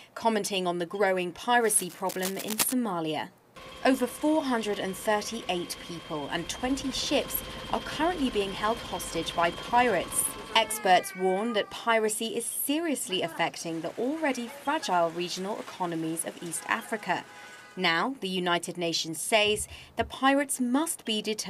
commenting on the growing piracy problem in Somalia. Over 438 people and 20 ships are currently being held hostage by pirates. Experts warn that piracy is seriously affecting the already fragile regional economies of East Africa, now, the United Nations says the pirates must be